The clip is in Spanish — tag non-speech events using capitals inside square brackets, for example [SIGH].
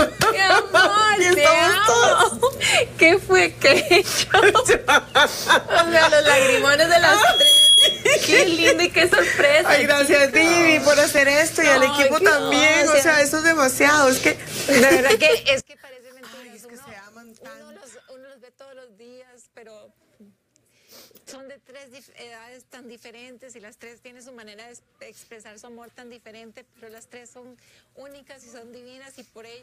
amor, [LAUGHS] ¿Qué fue que he hecho? [LAUGHS] o sea, los lagrimones de las tres. Qué lindo y qué sorpresa. Ay, gracias, Divi, por hacer esto y al equipo también. O sea, eso es demasiado. Es que. La verdad que [LAUGHS] es que parece mentira. es que se aman tanto. uno los ve todos los días, pero son de tres edades tan diferentes y las tres tienen su manera de expresar su amor tan diferente, pero las tres son únicas y son divinas y por